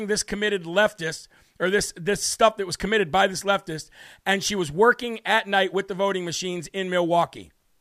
this committed leftist or this this stuff that was committed by this leftist and she was working at night with the voting machines in Milwaukee.